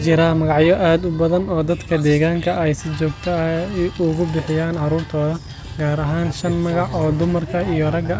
jira magacyo aad u badan oo dadka deegaanka ay si joogto ah ugu bixiyaan carruurtooda, gaar ahaan shan magac oo dumarka iyo ragga